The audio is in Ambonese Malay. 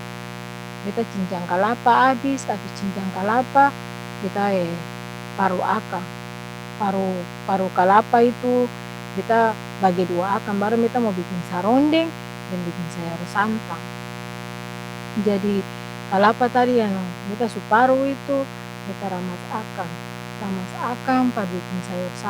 beta cincang kalapa abis, abis cincang kalapa, beta ee paru akang, paru paru-kalapa itu, beta bage dua akang barang beta mo biking sarondeng, deng biking sayor santang, jadi, kalapa tadi yang beta su paru itu beta ramas akang, ramas akang par biking sayor